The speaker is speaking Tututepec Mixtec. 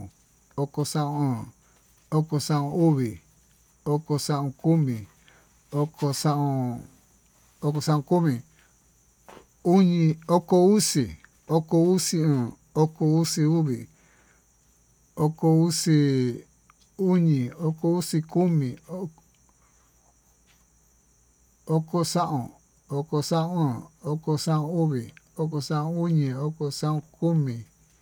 oko xaón oon, oko xaón uví, oko xaón uñi, oko xaón komi, oko xaón komi, uñi, oko uxi, oko uxi oon, oko uxi uví, oko uxi uñi, oko uxi komi, oko xaón, oko xaón oon, oko xaón uví, oko xaón uñi, oko xaón komi.